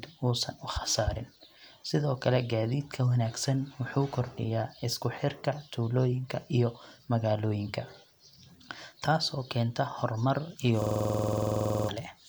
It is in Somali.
uusan u khasaarin. Sidoo kale, gaadiidka wanaagsan wuxuu kordhiyaa isku xirka tuulooyinka iyo magaalooyinka, taasoo keenta horumar iyo dhaqaale.